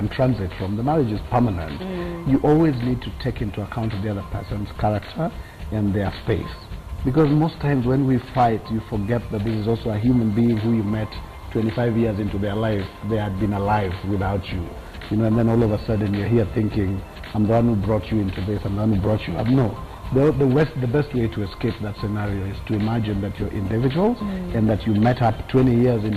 transit from, the marriage is permanent. Mm. You always need to take into account the other person's character and their space. Because most times when we fight, you forget that this is also a human being who you met 25 years into their life. They had been alive without you. You know, and then all of a sudden you're here thinking, I'm the one who brought you into this, I'm the one who brought you up. No, the, the, west, the, best way to escape that scenario is to imagine that you're individuals mm. and that you met up 20 years into